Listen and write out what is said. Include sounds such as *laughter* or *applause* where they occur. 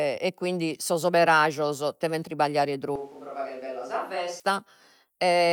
quindi sos operajos deven tripagliare troppu pro fagher bella sa festa *hesitation*